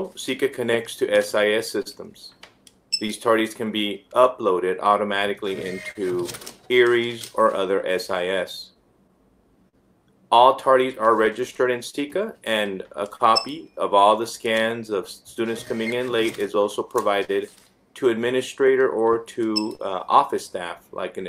SSICA connects to SIS systems. These tardies can be uploaded automatically into Aeries, or other SIS. All tardies are registered in SSICA, and a copy of all the scans of students coming in late is also provided to administrator or to uh, office staff, like an